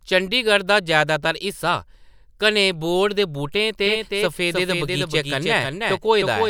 चंडीगढ़ दा जैदातर हिस्सा घने बोढ़ दे बूह्‌टें ते सफैदे दे बगीचें कन्नै ढकोए दा